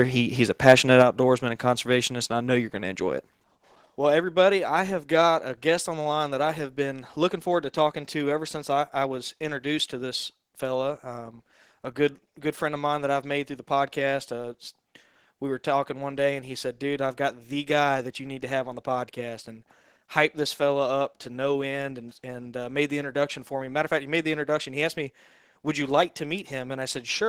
He, he's a passionate outdoorsman and conservationist, and I know you're going to enjoy it. Well, everybody, I have got a guest on the line that I have been looking forward to talking to ever since I, I was introduced to this fella. Um, a good good friend of mine that I've made through the podcast. Uh, we were talking one day, and he said, "Dude, I've got the guy that you need to have on the podcast." And hyped this fella up to no end and, and uh, made the introduction for me. Matter of fact, he made the introduction. He asked me, Would you like to meet him? And I said, Sure.